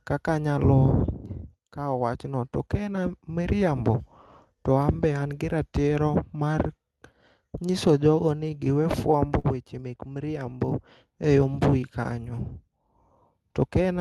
kaka anyalo kawo wachno. To ka en miriambo, an be an gi ratiro mar nyiso jogo ni giwe fwambo weche mek mriambo e yo mbui kanyo. To kaen